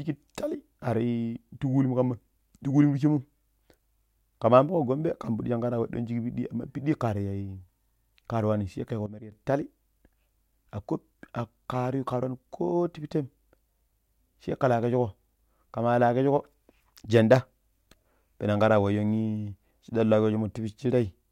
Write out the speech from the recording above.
shiki tali ari ti kuli mu kammam ti kuli pis shanmom. Kama amfuko gombe kam pidi san ka tan wadon shik pidi, ama pidi kari kar wanim. Sai ka yiko merje tali kari wani ko ti pattem sai ka la kisko, ka ma la kisko jenda pena kara weiyo shidam loo sho sho moi ti pichirai